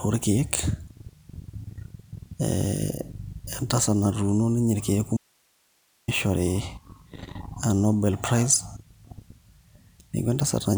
oorkeek, entasat natuuno ninye irkeek kumok omishori nobel prize neeku entasat